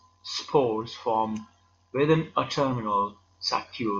spores form within a terminal saccule.